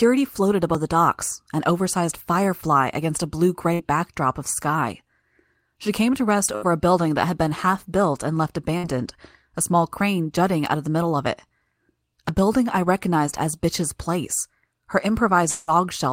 Purity floated above the docks, an oversized firefly against a blue-gray backdrop of sky. She came to rest over a building that had been half built and left abandoned, a small crane jutting out of the middle of it. A building I recognized as Bitch's Place, her improvised dog